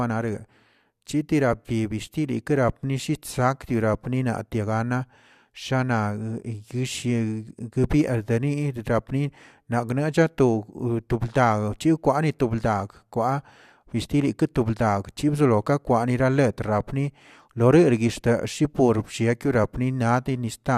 banapre chitira pabishtili pibə nishi tsak dira wninata gana, san gueshiel biguield ni napni nagnacha to lbdane chilkwane to dag kwa, kishtirito bdlakwag chibzolo to kwag yira letr brapni, lorere guishta yipor bsheeke ninade ni sta